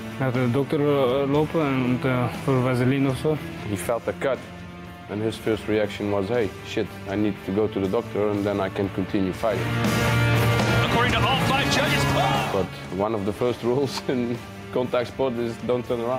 naar de dokter eh, lopen en, uh, voor vaseline of zo. He felt a cut. And his first reaction was, hey, shit, I need to go to the doctor and then I can continue fighting. According to all five judges. But one of the first rules in contact sport is don't turn around.